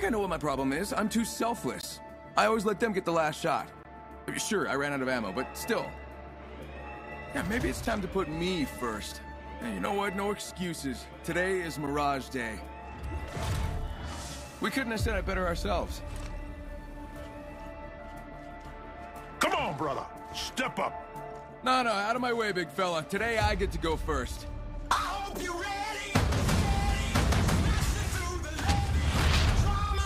I know what my problem is. I'm too selfless. I always let them get the last shot. Sure, I ran out of ammo, but still. Yeah, maybe it's time to put me first. you know what? No excuses. Today is Mirage Day. We couldn't have said it better ourselves. Come on, brother. Step up. No, no, out of my way, big fella. Today I get to go first.